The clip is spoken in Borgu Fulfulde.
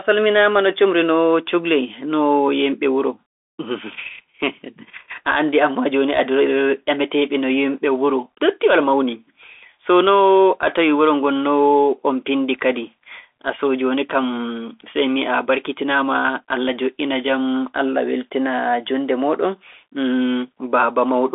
salminaama no comri no cukle, no yimɓe wuro. a anndi aan maa jooni a nder ƴameteeɓe no yimɓe wuro, ndottiyal mawnii! So no a tawai wuro ngon, no on pinndi kadi. So jooni kam sey mi wi'a, a barkitinaama, Allahjooɗɗina jam, Allah weltina jooɗnde mooɗon. Hmn, Baaba Mawɗo.